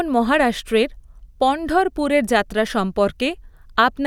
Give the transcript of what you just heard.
মহারাষ্ট্রের পনঢরপুরের যাত্রা সম্পর্কে আপনারা